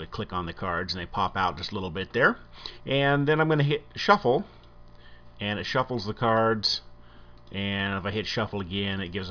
click on the cards, and they pop out just a little bit there. And then I'm going to hit Shuffle, and it shuffles the cards and if I hit shuffle again it gives